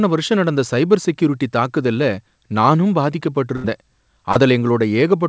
வருஷம் நடந்த cyber security தாக்குதல்ல நானும் பாதிக்கப்பட்டிருந்தேன், அதுல எங்களோட ஏகப்பட்ட